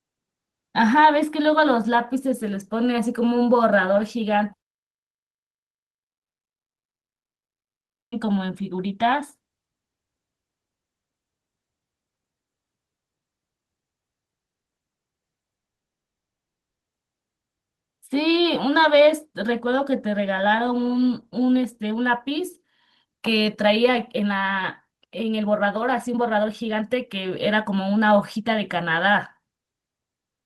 Ajá, ves que luego a los lápices se les pone así como un borrador gigante como en figuritas. Sí, una vez recuerdo que te regalaron un, un este, un lápiz que traía en la, en el borrador, así un borrador gigante que era como una hojita de Canadá.